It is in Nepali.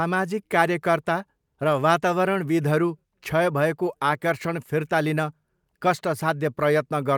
सामाजिक कार्यकर्ता र वातावरणविद्हरू क्षय भएको आकर्षण फिर्ता लिन कष्टसाध्य प्रयत्न